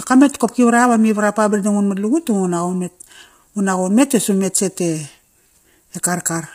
dap Kamet qopki varap amivarap ba, ba dangdang i un mat lugut da ngu naqa un met, ngu naqa un met dias un met sete, e Karkar.